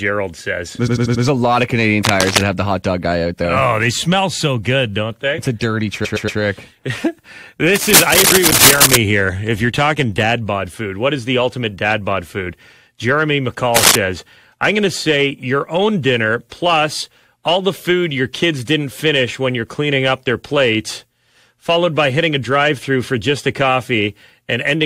Gerald says. There's a lot of Canadian tires that have the hot dog guy out there. Oh, they smell so good, don't they? It's a dirty trick. this is, I agree with Jeremy here. If you're talking dad bod food, what is the ultimate dad bod food? Jeremy McCall says, I'm going to say your own dinner plus all the food your kids didn't finish when you're cleaning up their plates, followed by hitting a drive through for just a coffee and ending